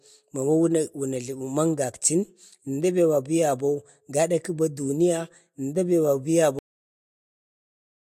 mama wunək- wuni na jlami mangakchən, əmda bebi yabau gada kəba duniya əmda be yabou ma,